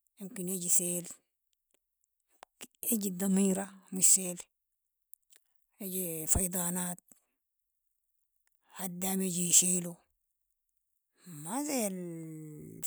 يمكن يجي سيل، يجي الدميرة مش سيل، يجي فيضانات، هدام يجي يشيلو، ما زي